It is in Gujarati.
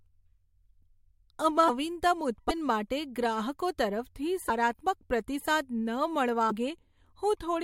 અમારા નવીનતમ ઉત્પાદન માટે ગ્રાહકો તરફથી સકારાત્મક પ્રતિસાદ ન મળવા અંગે હું થોડી